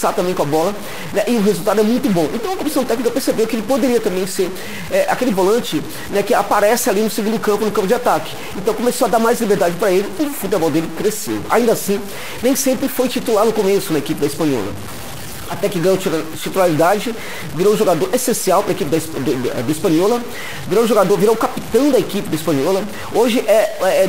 também com a bola. Né? E o resultado é muito bom. Então a comissão técnica percebeu que ele poderia também ser é, aquele volante né, que aparece ali no segundo campo, no campo de ataque. Então começou a dar mais liberdade para ele, o futebol dele cresceu. Ainda assim, nem sempre foi titular no começo na equipe da Espanhola até que ganhou titularidade, virou um jogador essencial para a equipe da, do, do, do, Espanhola, virou um jogador, virou o capitão da equipe do Espanhola. Hoje é, é